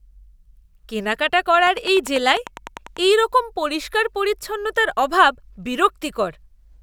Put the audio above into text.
কেনাকাটা করার এই জেলায় এইরকম পরিষ্কার পরিচ্ছন্নতার অভাব বিরক্তিকর!